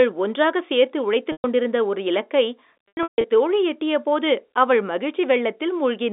ஒன்றாகச் சேர்ந்து உழைத்துக்கொண்டிருந்த ஒரு இலக்கை தன்னுடைய தோழி எட்டியபோது அவள் மகிழ்ச்சி வெள்ளத்தில் மூழ்கினாள்.